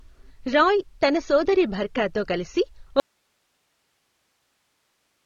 రాయ్ తన సోదరి బర్ఖాతో కలిసి